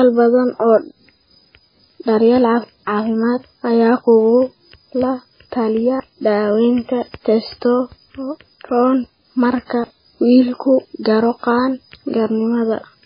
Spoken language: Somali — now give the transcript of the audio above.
badan oo daryeel caafimaad ayaa kugula taliya daaweynta testosterone marka wiilku gaaro qaan-gaarnimada.